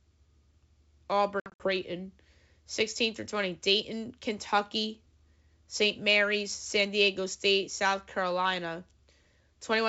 Auburn, Creighton. 16 through 20, Dayton, Kentucky, St. Mary's, San Diego State, South Carolina. 21